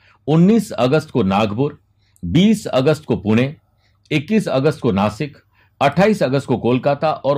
19 अगस्त को नागपुर 20 अगस्त को पुणे 21 अगस्त को नासिक 28 अगस्त को कोलकाता और